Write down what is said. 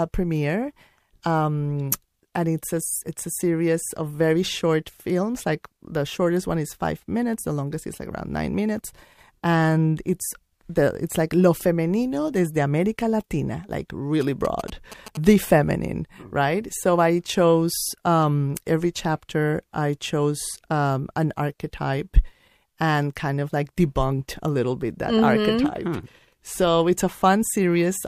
uh, premiere. Um, and it's a it's a series of very short films. Like the shortest one is five minutes, the longest is like around nine minutes, and it's the it's like lo femenino desde América Latina, like really broad, the feminine, mm. right? So I chose um, every chapter. I chose um, an archetype, and kind of like debunked a little bit that mm -hmm. archetype. So it's a fun series.